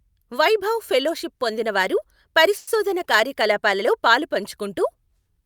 Vaibhav fellowship పొందిన వారు పరిశోధన కార్యకలాపాలలో పాలుపంచుకుంటూ